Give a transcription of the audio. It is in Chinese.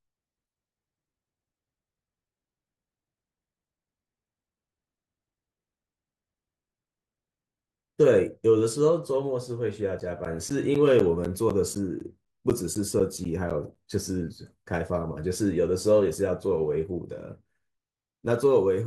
对，有的时候周末是会需要加班，是因为我们做的是不只是设计，还有就是开发嘛，就是有的时候也是要做维护的。那做维